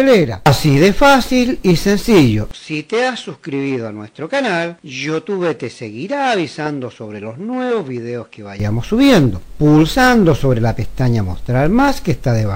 papelera. Así de fácil y sencillo. Si te has suscribido a nuestro canal, YouTube te seguirá avisando sobre los nuevos videos que vayamos subiendo. Pulsando sobre la pestaña Mostrar más que está debajo